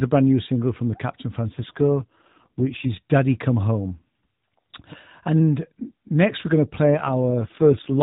the brand new single from the Captain Francisco, which is Daddy Come Home. And next, we're going to play our first long